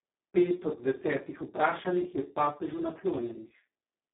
Pet od desetih vprašanih je papežu naklonjenih.